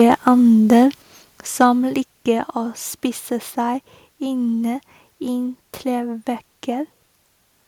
plageånden som liker å spise seg inn i treverket?